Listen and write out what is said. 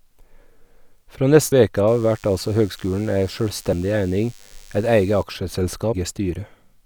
Frå neste veke av vert altså høgskulen ei sjølvstendig eining, eit eige aksjeselskap eige styre.